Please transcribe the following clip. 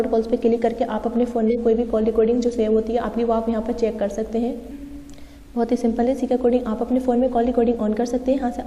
calls पर click करके आप अपने फ़ोन में कोई भी कॉल रिकॉर्डिंग जो सेव होती है है आप भी वो आप यहाँ पर चेक कर सकते हैं बहुत ही सिंपल है इसी के अकॉर्डिंग आप अपने फ़ोन में कॉल रिकॉर्डिंग ऑन कर सकते हैं यहाँ से